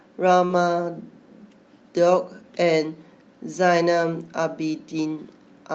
Raman Daud and Zainal Abidin